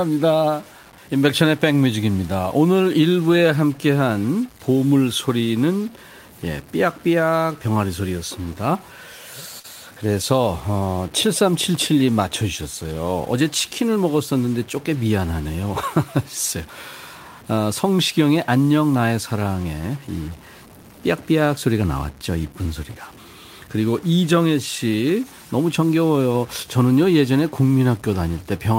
감사합니다. 인백션의 백뮤직입니다. 오늘 1부에 함께한 보물 소리는 예, 삐약삐약 병아리 소리였습니다. 그래서 어 7377님 맞춰 주셨어요. 어제 치킨을 먹었었는데 쪼개 미안하네요. 했어요. 어, 성시경의 안녕 나의 사랑에 이 삐약삐약 소리가 나왔죠. 이쁜 소리가. 그리고 이정혜 씨 너무 정겨워요. 저는요 예전에 국민학교 다닐 때 병아리